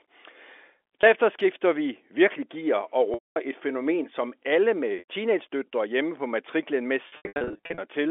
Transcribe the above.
Derefter skifter vi virkelig gear og runder et fænomen, som alle med teenage-døtre hjemme på matriklen med sikkerhed kender til,